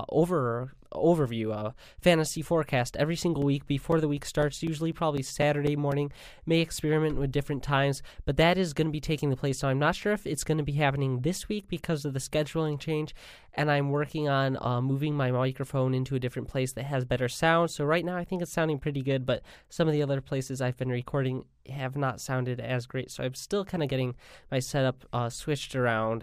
over overview of fantasy forecast every single week before the week starts usually probably saturday morning may experiment with different times but that is going to be taking the place so i'm not sure if it's going to be happening this week because of the scheduling change and i'm working on uh, moving my microphone into a different place that has better sound so right now i think it's sounding pretty good but some of the other places i've been recording have not sounded as great. So I'm still kind of getting my setup uh, switched around.